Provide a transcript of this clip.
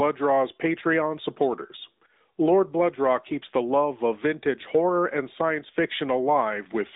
Blood-Rah's Patreon supporters. Lord Blood-Rah keeps the love of vintage horror and science fiction alive with